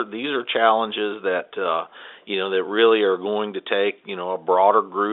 these are challenges that uh, you know that really are going to take you know a broader group